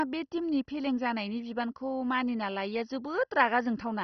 बे टीमनि फेलें जानायनि बिबानखौ मानिना लायैआ जोबोद रागा जोंथावना!